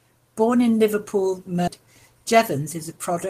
Born in Liverpool, Merseyside, Jevons is a product